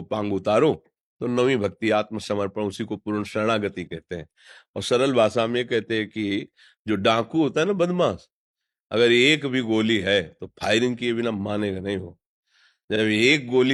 पांग उतारो तो नवी भक्ति आत्मसमर्पण उसी को पूर्ण शरणागति कहते हैं और सरल भाषा में कहते हैं कि जो डाकू होता है ना बदमाश अगर एक भी गोली है तो फायरिंग किए बिना मानेगा नहीं हो जब एक गोली